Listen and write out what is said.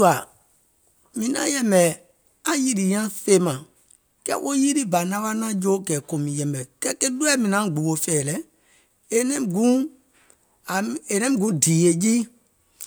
mìŋ naŋ yɛ̀mɛ̀ aŋ yìlì fèemȧŋ, kɛɛ wo nyilì bȧ naŋ wa naȧŋ joo kɛ̀ kòò mìŋ yɛ̀mɛ̀ kɛɛ ke ɗɔɔɛ̀ mìŋ guùŋ gbùwò fɛ̀ɛ̀ lɛ, è naim guùŋ dììyè jii,